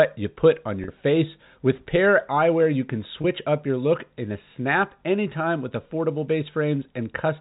what you put on your face. With Pair Eyewear, you can switch up your look in a snap anytime with affordable base frames and